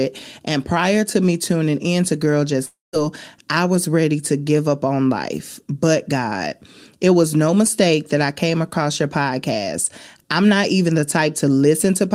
and prior to me tuning in to Girl Just Heal, I was ready to give up on life, but God. It was no mistake that I came across your podcast. I'm not even the type to listen to